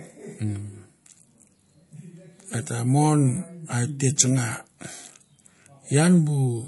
mmm e ta mon a e te tsana. Ian bu.